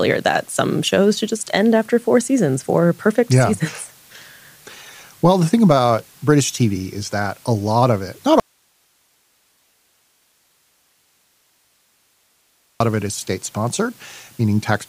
earlier that some shows should just end after four seasons, four perfect yeah. seasons. Well, the thing about British TV is that a lot of it, not of it is state sponsored, meaning taxpayer